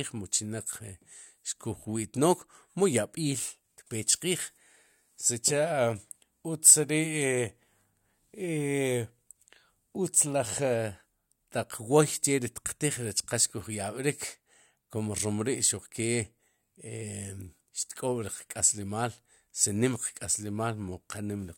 mu chinaq xkuj wi'tnook mu yab'iil tpe chqiij sicha'utz ri' e e utz laj taq wooy cheri xtiqtij rech qa xkuj yab'rik kum rom ri'xuqkee e xtk'oob'ri qk'aslimaal si nim qk'aslimaal mu qanim ri